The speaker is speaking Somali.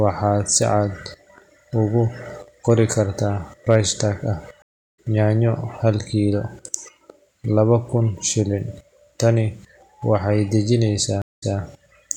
waxaad si cad ugu qori kartaa price tag ah “Yaanyo – hal kiilo = labo kun shilin”. Tani waxay dedejisaa